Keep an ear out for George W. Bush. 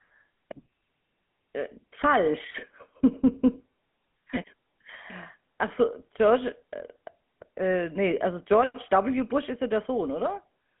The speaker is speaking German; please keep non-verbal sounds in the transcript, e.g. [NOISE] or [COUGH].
Falsch. [LAUGHS] Ach so, George, äh, nee, also George W. Bush ist ja der Sohn, oder?